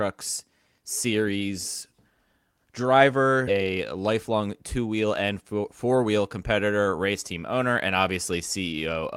Trucks Series driver, a lifelong two wheel and four wheel competitor, race team owner, and obviously CEO